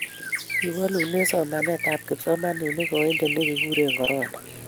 kiwolune somanetab kipsomaninik oindet ne kikuren korona